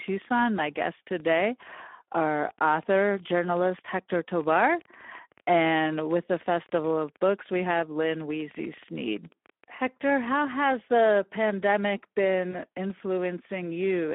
Tucson. My guest today are author, journalist Hector Tobar. And with the Festival of Books, we have Lynn Wiese Sneyd. Hector, how has the pandemic been influencing you